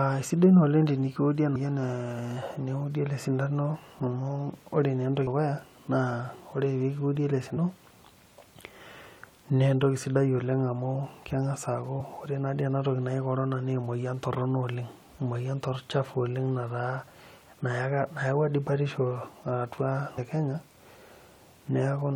Aa sidai oleng tenikiudi elesintano amu ore entoki edukuya tenikiudi elesintano na entoki sidai oleng amu kengasa aaku ore enamoyian naji korona na emoyian toronok oleng nayawua batisho atua le kenya na